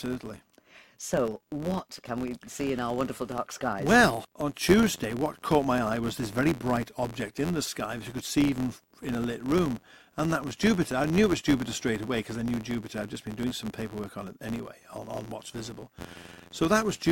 Absolutely. So, what can we see in our wonderful dark skies? Well, on Tuesday, what caught my eye was this very bright object in the sky that you could see even in a lit room, and that was Jupiter. I knew it was Jupiter straight away because I knew Jupiter. I'd just been doing some paperwork on it anyway, on, on what's visible. So that was